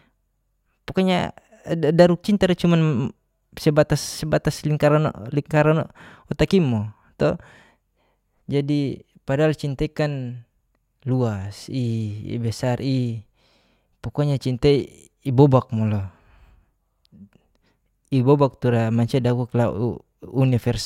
pokonya da daruk cinta ra cuman sebatas sebatas lingkaran lingkaran otak i mo to. jadi padal cinta i kan luas i ibesar i pokonya cinta ibobak mo lo. ibobak tura mancia dakuk la u universal